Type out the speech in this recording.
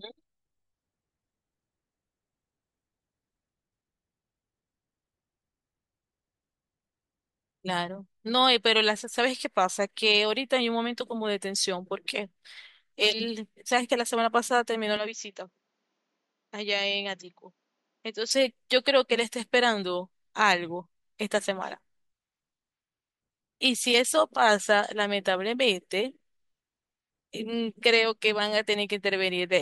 claro. No, eh, pero las- ¿sabes qué pasa? Que ahorita hay un momento como de tensión, porque él, sabes que la semana pasada terminó la visita allá en Atico. Entonces, yo creo que él está esperando algo esta semana. Y si eso pasa, lamentablemente, mm, creo que van a tener que intervenir de